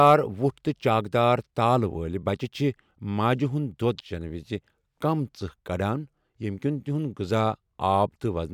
دار وٕٹھ تہٕ چاک دار تال وٲلۍ بچہٕ چھِ ماجہِ ہُنٛد دۄد چیٚنہٕ وِزِ کم ژٕہ کڑان، ییٚمہِ کِنۍ تِہُنٛد غذا، آب، تہٕ وزنس